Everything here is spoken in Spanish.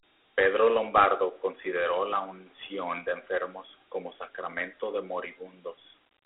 Pedro Lombardo consideró la unción de enfermos como sacramento de moribundos.